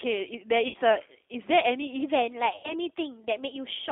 okay there is a is there any event like anything that made you shock